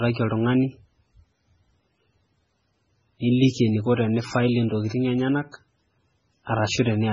oltungani, niliki eniko teni file intokitin enyenak, arashu tene